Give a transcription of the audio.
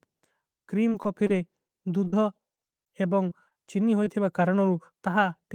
Cream coffee ରେଂ ଦୂଧ ଏବଂଗ ଚିନ୍ନୀ ହୋଈ ଥେଵାରୂ। କରଣ ଔର ତହାଂ